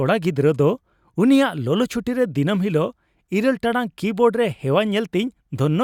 ᱠᱚᱲᱟ ᱜᱤᱫᱲᱨᱟᱹ ᱫᱚ ᱩᱱᱤᱭᱟᱜ ᱞᱚᱞᱚ ᱪᱷᱩᱴᱤᱨᱮ ᱫᱤᱱᱟᱹᱢ ᱦᱤᱞᱟᱹᱜ ᱘ ᱴᱟᱲᱟᱝ ᱠᱤᱵᱳᱨᱰ ᱨᱮ ᱦᱮᱣᱟ ᱧᱮᱞᱛᱮᱧ ᱫᱷᱚᱱᱱᱚ